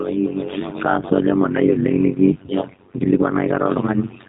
kaa swali emodai oleng nikinkilikuana aikata oltung'ani